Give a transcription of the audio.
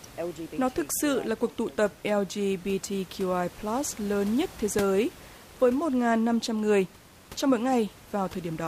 Nó thực sự là cuộc tụ tập LGBTQI+ lớn nhất thế giới với 1.500 người trong mỗi ngày vào thời điểm